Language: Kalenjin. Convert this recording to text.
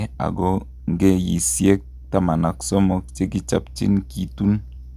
oko ngeyisiek 13 kechapchin kitun